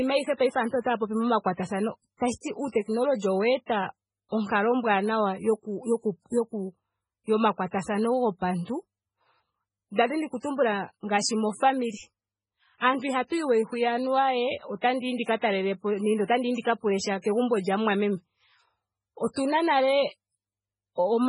ayihe yopaife aantu otaya popi pomakwatathano. Tashiti uu technology oweeta onkalo ombwaanawa yoku yoku yoku yomakwatathano gopantu. Nda dhini okutumbula ngaashi mo family aantu ihatu hiwa hwiya anuwa aayee otandiyi ndika talelepo nenge otandiyi ndika pule sha kegumbo lyamu mwameme. Otuna nale